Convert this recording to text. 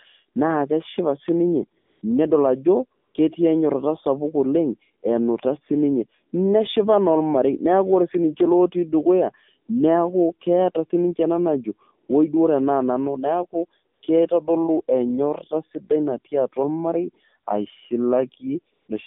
naa keshipa sii ninye nedol ajo, ketii enyorata sapuk olenge enuta, sii ninye neshipa naa olamrei, neeku ore sii ninche lotii dukuya, neeku keeta si ninche ena najo oi duo tenaa nanu, neeku kitodolu enyorata sidai natii atua olmarei, aisulaki enoshi